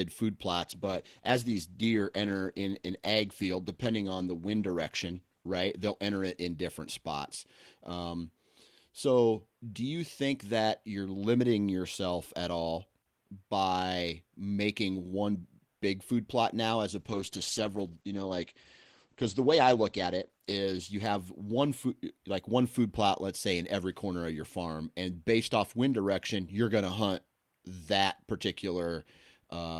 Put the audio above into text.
food plots, but as these deer enter in an ag field, depending on the wind direction, right, they'll enter it in different spots. Um, so, do you think that you're limiting yourself at all by making one big food plot now as opposed to several, you know, like because the way I look at it is you have one food like one food plot let's say in every corner of your farm and based off wind direction you're going to hunt that particular uh,